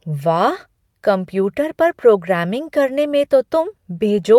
वाह! कंप्यूटर पर प्रोग्रामिंग करने में तो तुम बेजोड़